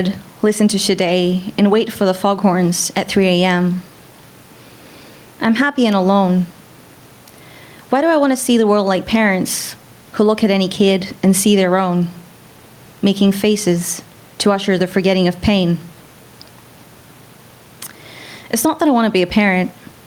listen to Sade, and wait for the foghorns at 3 a.m. I'm happy and alone. Why do I want to see the world like parents who look at any kid and see their own? making faces to usher the forgetting of pain. It's not that I want to be a parent.